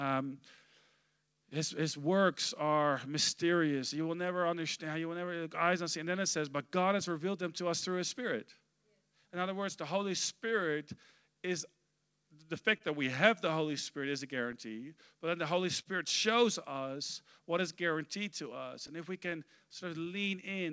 Um, his, his works are mysterious. You will never understand. You will never. Eyes not seen. And then it says, "But God has revealed them to us through His Spirit." In other words, the Holy Spirit is the fact that we have the Holy Spirit is a guarantee, but then the Holy Spirit shows us what is guaranteed to us. And if we can sort of lean in